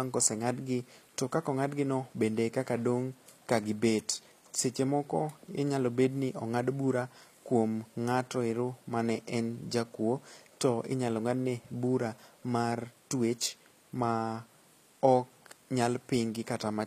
bang' koseng'adgi to kakong'adgino bende e kaka dong' kagibet. Seche moko inyalo bedni ong'ad bura kuom ng'ato ero mane en jakuo to inyalo ng'adne bura mar twech maok nyal pingi kata